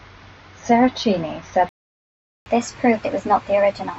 Seracini said this proved it was not the original;